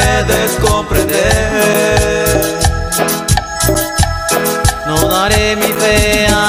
puedes comprender. No daré mi fe a